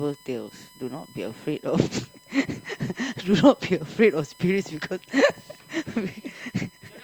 Tales do not be afraid of do not be afraid of spirits because